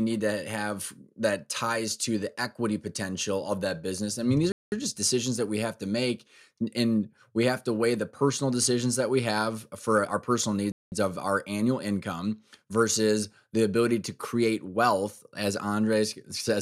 need to have that ties to the equity potential of that business i mean these are just decisions that we have to make and we have to weigh the personal decisions that we have for our personal needs of our annual income versus the ability to create wealth as andres says